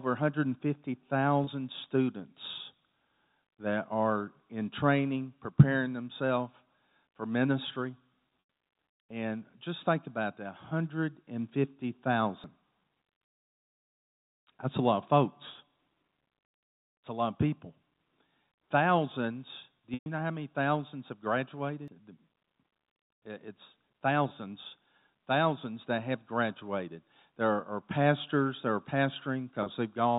150,000 students that are in training, preparing themselves for ministry. And just think about that 150,000. That's a lot of folks. It's a lot of people. Thousands, do know how many thousands have graduated? It's thousands, thousands that have graduated. There are pastors that are pastoring because they've gone